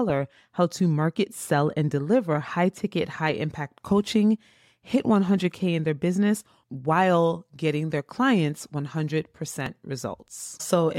color how to market, sell, and deliver high ticket, high impact coaching, hit 100K in their business while getting their clients 100% results. So